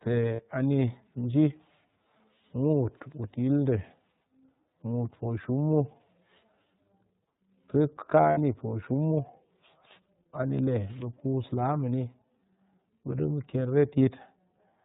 pe a ni nji muut but yil nde poo shum mu pe ni ka an le be puus laa ma ni, be ke mu kyel retyit